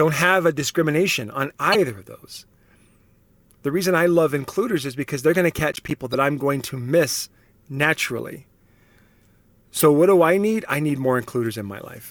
don't have a discrimination on either of those. The reason I love includers is because they're going to catch people that I'm going to miss naturally. So, what do I need? I need more includers in my life.